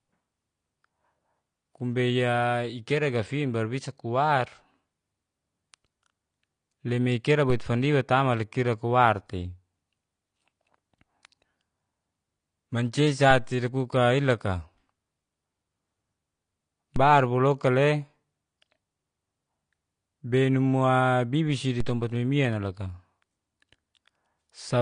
kumbeya ikera gafin baru bisa kuar, limeikira boitfandiwa tama lekira kuar tei. Mancia jatira kuka'it loka, bar bualoka le benumuia bibisi ditompat mimiana loka,